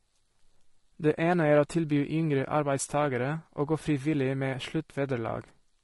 Det ene er å tilby yngre arbeidstagere å gå frivillig med sluttvederlag.